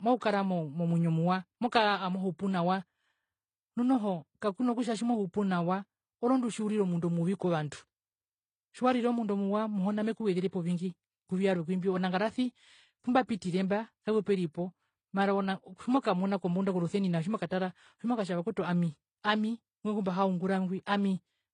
maukara momuinjo omuwa, mokara amohupu nawa, nu noho kakuna okutja tjimohupu nawa oondu tjiurira omundu omuvi kovandu, tjiwarire omundu omuwa muhona mekuwezirepo ovingi kuvyarwe ku imbyo onangarasi pumbapitiremba kapuperipo mara tjimokamuna kombunda korusenina tjimokatara otjimokatja vakuetu ami, ami ngwi ngumbihaungura ngwi, ami